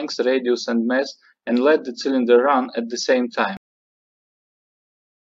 radius and mass and let the cylinder run at the same time.